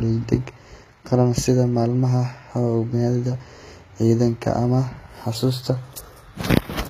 dabaaldeg qaran sida maalmaha xornimada, ciidaha ama xuska